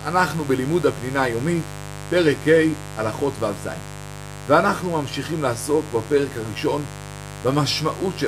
אנחנו בלימוד הפנינה היומית, פרק ה', הלכות ו"ז. ואנחנו ממשיכים לעסוק בפרק הראשון במשמעות של